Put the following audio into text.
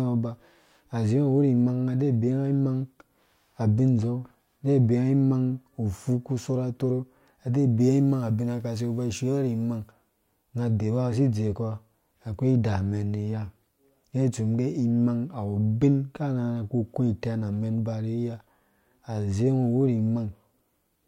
ba azemgo uwuri imang unga dee beenga imang abin dzou adee beenga imang ufu kusorh atorho, ade beenga imang abimakasei, ungo uba ushiɔ ri imang unga adeba ungo usi idzeekɔ, akoi ida amɛn ni iyaa ngge ha itsu ngge imang awu ubin karharha ku uku itɛnamen bari iya aze ungo uwuri imang